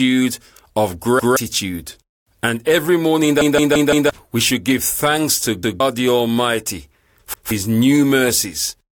of gratitude. And every morning that we wake up, we should give thanks to God the Almighty for His new mercies